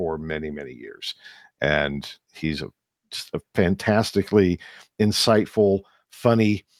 for many, many years. And he's a a fantastically insightful, funny,